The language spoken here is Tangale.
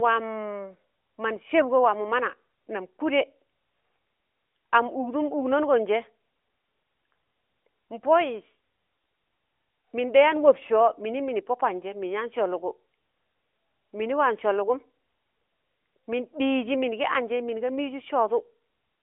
waam man sẹbgọ waamụ mana nam kụdẹ am ugdo ụgnọngọn jẹ n'pọịs mịn da yaan wọp sọọ tị pọ pọmd sẹ, mịn aan sọọ lụgụ mịnị waa sọọ lụgụm, mịn ɗịịzị mịn gị anjị mịn ga mịịjụ sọọdụ